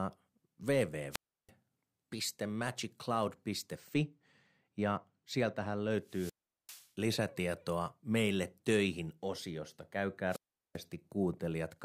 www.magiccloud.fi ja sieltähän löytyy lisätietoa meille töihin osiosta. Käykää rohkeasti kuuntelijat